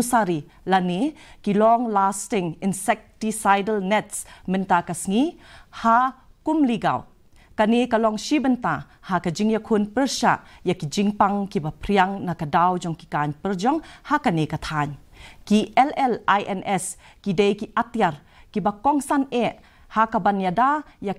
musari lani ki long lasting insecticidal nets minta ke sengi ha kum ligau kani ka long shi ha ke jing ya kun persha ya ki jingpang ki ba priang na ka dau jong ki kan perjong ha kani ka than ki LLINS ki dei ki atyar kiba kongsan e hakaban yada yaki